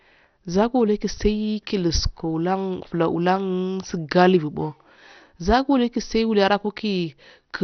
zukuleku saii, kilisku lan la'u la-sigalibbo. zakulekusaii yarakukii